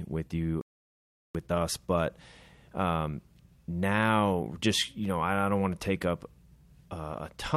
with you with us. But um, now, just you know, I, I don't want to take up uh, a ton